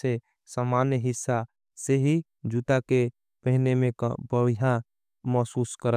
जैसे समाने हिस्सा से ही जूता। के पहने में का बढ़िया मौसूस करल